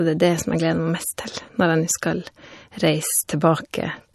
det er det som jeg gleder meg mest til når jeg nu skal reise tilbake